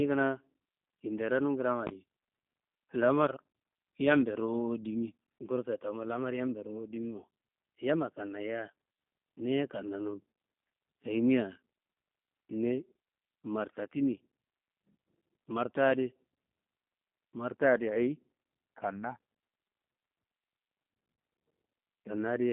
kanaa kideronum kramadi, lamar yambe ruwu dimi, gursa tamu lamaryambe ruwu dimiwa, yamma kannayaa niye kannanum, ayime, niyi martatimi martadi martadi ayi kanna, kanna